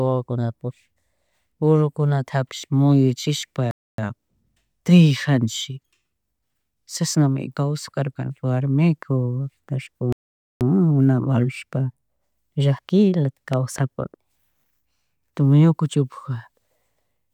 wawakuna pushash, burrokunata hapish muyuchishpa trillajanchik, chashnami kawsajarkanchik warmiku waktashpa kunan mana balishpa llakilata kasewsakuni. Ñukanchikpuja,